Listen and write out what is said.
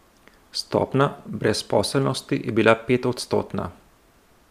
Stopnja brezposelnosti je bila petodstotna.